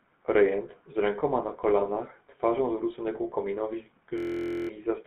"Rejent, z rękoma na kolanach, twarzą, zwrócony ku kominowi, grzał nogi